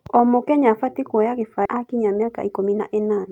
O mũkenya abatiĩ kũoya gĩbandĩ akinyia mĩaka ikũmi na ĩnana.